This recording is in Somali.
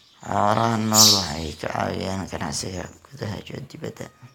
Xoolaha nool waxay ka caawiyaan ganacsiga gudaha iyo dibadda.